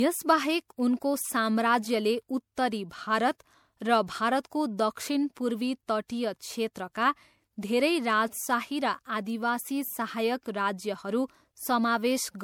यसबाहेक उनको साम्राज्यले उत्तरी भारत र भारतको दक्षिणपूर्वी तटीय क्षेत्रका धेरै राजशाही र आदिवासी सहायक राज्यहरू समावेश